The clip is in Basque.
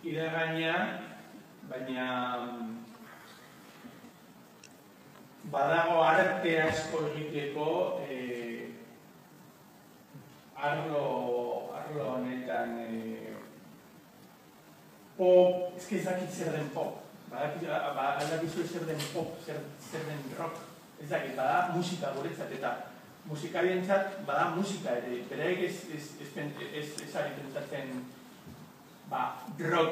iragaina, baina badago arte asko egiteko e, arlo, arlo honetan e, pop, ez dakit zer den pop, ba, badakizu ba, zer den pop, zer, zer den rock, Ez dakit, bada musika guretzat eta musikarien txat, bada musika ere. Beraik ez ari pentsatzen, ba, rock